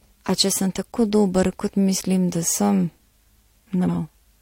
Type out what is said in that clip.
A če sem tako dober, kot mislim, da sem, ne težav.